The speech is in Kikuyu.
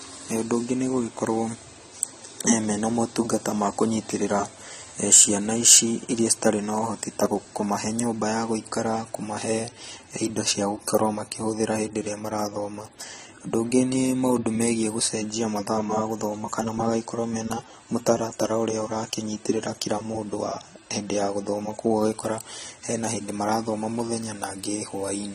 Ũndũ ũngĩ nĩ gũgĩkorwo mena motungata ma kũnyitĩrĩra ciana ici irĩa citarĩ na ũhoti na kũmahe nyũmba ya gũikara, kũmahe indo cia gũkorwo makĩhũthĩra hĩndĩ ĩrĩa marathoma. Ũndũ ũngĩ nĩ maũndũ megiĩ gũcenjia mathaa ma gũthoma kana magagĩkorwo mena mũtaratara ũrĩa ũrakĩnyitĩrĩra kira mũndũ hĩndĩ ya gũthoma, kogwo ũgagĩkora hena hĩndĩ marathoma mũthenya na angĩ hwa-inĩ.